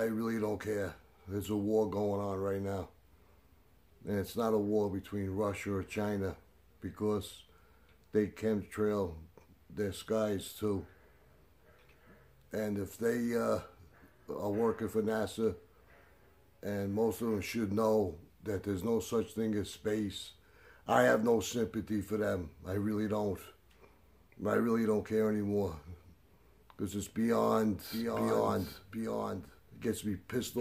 really don't care. There's a war going on right now. And it's not a war between Russia or China because they chemtrail their skies too. And if they uh, are working for NASA, and most of them should know that there's no such thing as space, I have no sympathy for them. I really don't. I really don't care anymore because it's beyond, beyond gets me pissed